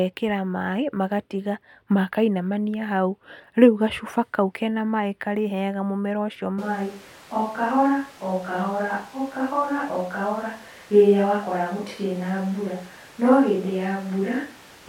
magagekĩra maaĩ, magatiga makainamania hau . Rĩu gacuba kau kena maaĩ karĩheyaga mũmera ũcio maaĩ o kahora, o kahora, o kahora, o kahora rĩrĩa wakora gũtirĩ na mbura. No hĩndĩ ya mbura